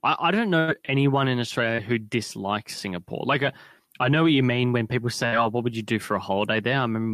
I, I don't know anyone in Australia who dislikes Singapore. Like, uh, I know what you mean when people say, "Oh, what would you do for a holiday there?" I remember